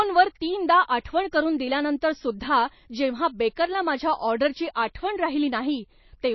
फोनवर तीनदा आठवण करून दिल्यानंतरसुद्धा जेव्हा बेकरला माझ्या ऑर्डरची आठवण राहिली नाही